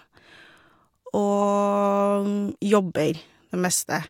Og jobber, det meste.